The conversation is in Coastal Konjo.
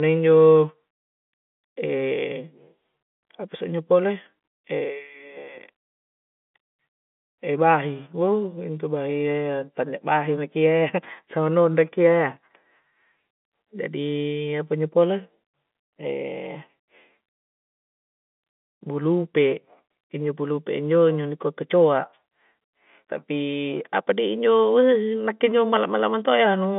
kemudian injo' e' e' apa isse' injo pole, e' bahi' uh intu bahi' ya ya, tanja bahi' maki ya ya, samang na ondangki ya ya jadi apa injo' pole, e' pulupe' injo' pulupe injo' nyikua' kecoa' tapi apa dih injo' nakke injo' malla-malla minto' a iya, nu'